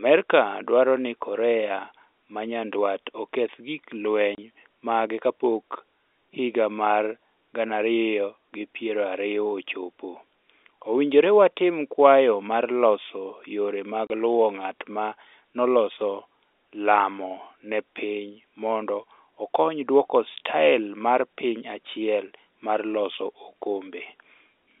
Amerka dwaro ni Korea ma Nyanduat oketh gik lweny mage kapok higa mar 2020 ochopo "Owinjore watim kwayo mar loso yore mag luwo ng'at ma noloso lamo ne piny mondo okony dwoko style mar piny achiel mar loso okombe,".